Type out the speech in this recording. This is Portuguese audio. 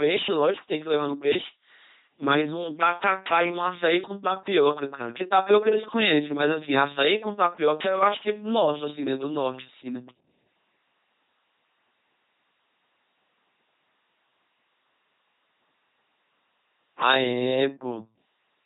peixe, lógico, tem que levar no peixe, mas um tacacá e um açaí com tapioca, cara. Que tapioca eles conhecem, mas assim, açaí com tapioca eu acho que é nosso, assim, né? Do norte, assim, né? Ah, é, pô.